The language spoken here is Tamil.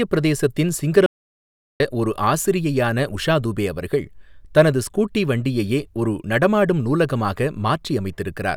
பிரதேசத்தின் சிங்கரௌலியைச் ஒரு ஆசிரியையான உஷா துபே அவர்கள், தனது ஸ்கூட்டி வண்டியையே ஒரு நடமாடும் நூலகமாக மாற்றியமைத்திருக்கிறார்.